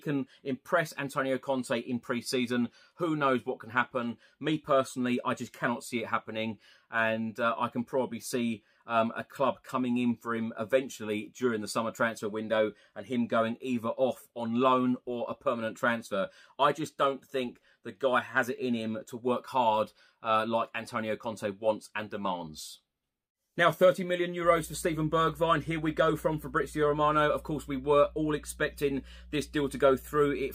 can impress Antonio Conte in pre-season, who knows what can happen. Me personally, I just cannot see it happening. And uh, I can probably see um, a club coming in for him eventually during the summer transfer window and him going either off on loan loan or a permanent transfer. I just don't think the guy has it in him to work hard uh, like Antonio Conte wants and demands. Now, 30 million euros for Steven Bergwijn. Here we go from Fabrizio Romano. Of course, we were all expecting this deal to go through. It